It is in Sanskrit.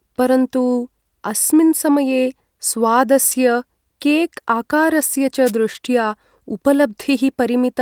परन्तु अस्मिन् समये स्वादस्य, केक्आकारस्य च दृष्ट्या उपलब्धिः परिमिता